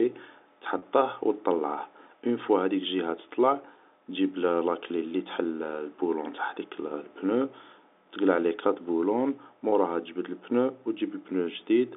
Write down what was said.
تحطه و طلعه أون فوا هاديك الجهة تطلع جيب لاكلي لي تحل البولون تاع هاديك لبنو تڨلع لي كات بولون موراها تجبد لبنو و جيب لبنو الجديد